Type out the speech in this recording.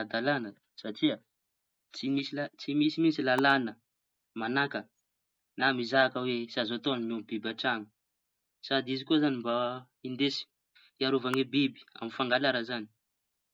ara-dalàña satria tsy misy la tsy misy mihitsy lalàña mañaka na mizaka hoe tsy azo ato ny miompy biby an-traño. Sady izy koa zañy mba hindesy hiarova ny biby amy fangalara zañy.